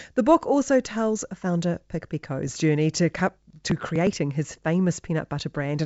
The book also tells founder Pic Picot's journey to cup to creating his famous peanut butter brand and